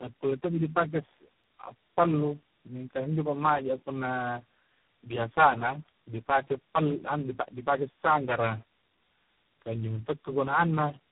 nakulle to'ji dipakai as' pallu' mingka injo pammaja'a punna biasana, di pakai pallu ang anu dipa dipakai sanggara'. kah injo to' kagunaanna